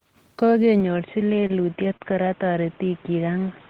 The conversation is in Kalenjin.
Kokenyorji lelutiet kora toretikyik ang'wan .